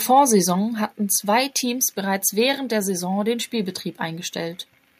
Vorsaison hatten zwei Teams bereits während der Saison den Spielbetrieb eingestellt.